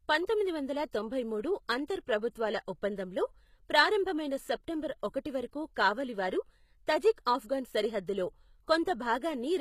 పంతొమ్మిది వందల తొంభై మూడు అంతర్ ప్రభుత్వాల ఒప్పందంలో, ప్రారంభమైన సెప్టెంబర్ ఒకటి వరకు కావలివారు తజిక్ ఆఫ్ఘన్ సరిహద్దులో, కొంత భాగాన్ని